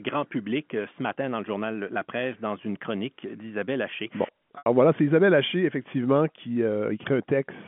grand public ce matin dans le journal La Presse, dans une chronique d'Isabelle Haché. Alors voilà, c'est Isabelle Haché, effectivement, qui euh, écrit un texte